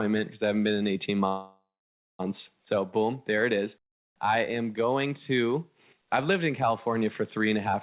appointment because I haven't been in 18 months. So, boom, there it is. I am going to, I've lived in California for three and a half